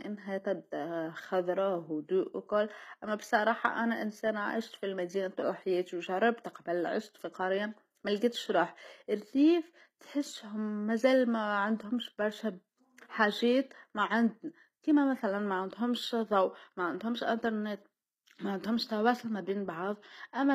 أنها تبدا خضرا وهدوء والكل أما بصراحه أنا إنسانه عشت في المدينه طول حياتي وجربت قبل عشت في قريه مالقيتش راحتي، الريف تحسهم مزال ما عندهمش برشا حاجات من عندنا، كيما مثلا ما عندهمش ضو، ما عندهمش أنترنت، ما عندهمش تواصل ما بين بعض، أما